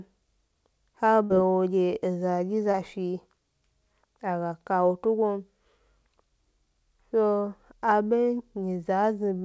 abe wo dye eza dye za fi a ga ka wo tugo m. so a be nyize a znibma,